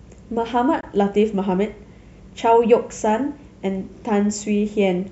Mohamed Latiff Mohamed Chao Yoke San and Tan Swie Hian